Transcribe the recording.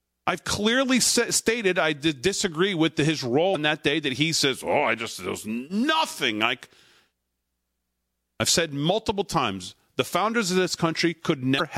I've clearly stated I disagree with his role on that day that he says, "Oh, I just there's nothing." I, I've said multiple times, the founders of this country could never have